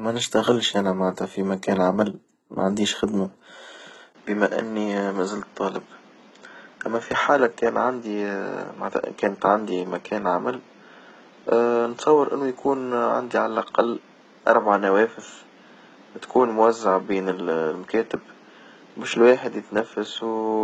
ما نشتغلش أنا معنتها في مكان عمل ما عنديش خدمة بما إني ما زلت طالب، إما في حالة كان عندي معنتها كانت عندي مكان عمل نتصور إنو يكون عندي عالأقل أربع نوافذ تكون موزعة بين المكاتب، باش الواحد يتنفس